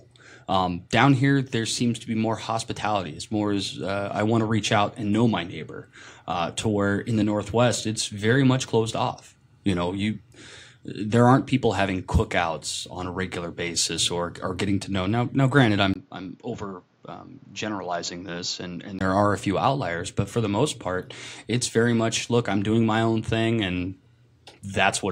Um, down here, there seems to be more hospitality. It's more as uh, I want to reach out and know my neighbor. Uh, to where in the Northwest, it's very much closed off. You know, you there aren't people having cookouts on a regular basis or, or getting to know. Now, now, granted, I'm I'm over um, generalizing this, and and there are a few outliers, but for the most part, it's very much look. I'm doing my own thing, and that's what